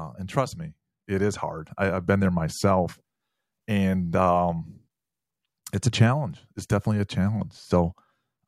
and trust me, it is hard. I, have been there myself. And um, it's a challenge. It's definitely a challenge. So,